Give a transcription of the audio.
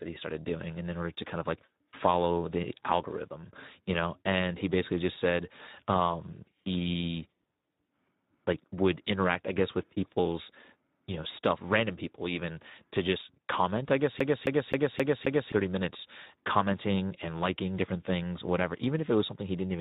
that he started doing, and in order to kind of like follow the algorithm, you know. And he basically just said um, he like would interact, I guess, with people's you know stuff random people even to just comment i guess 30 minutes commenting and liking different things whatever even if it was something he didn't